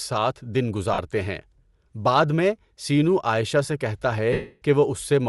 ساتھ دن گزارتے ہیں، بعد میں، سینو عائشہ سے کہتا ہے کہ وہ اس سے